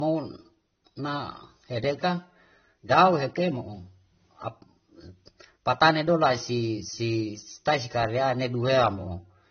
mo na hedeka dau heke mo'o patane do lai si sitai kariane du wea mo.